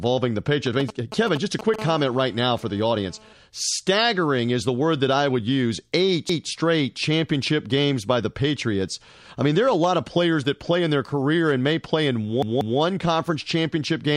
involving the Patriots. I mean, Kevin, just a quick comment right now for the audience. Staggering is the word that I would use. Eight straight championship games by the Patriots. I mean, there are a lot of players that play in their career and may play in one conference championship game,